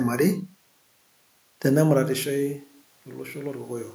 naimari, tenemuratishoi to losho loo irkokoyok.